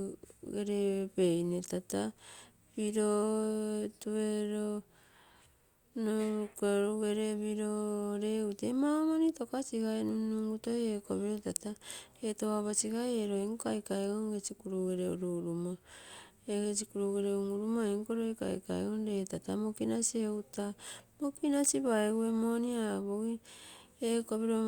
gere peine, tata piro tuerole, noukerue piro lee egu tee mau mani tokasigai nunnungu. Ekopotaa, lee tee tou apasigai ee loinko kaikaigom ege sikuru ere uru-urumo lee egu tata taa mokinasi. Mokinasi paigu ee moni apogi ekopiro